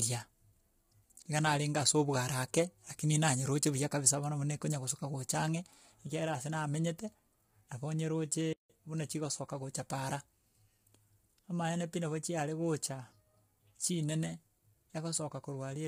iga narenge ase obware ake, rakini nanyeroche buya kabisa bono buna ekonya gosuka gocha ang'e ekiagera ase namenyete, nabo nyerocheee, buna chigosoka gocha paara. Amaene pi nabo chiaregocha chinene egosoka korwa aria